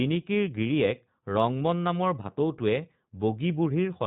ৰিণিকীৰ গিৰিয়েক ৰংমন নামৰ ভাটৌটোৱে বগী বুঢ়ীৰ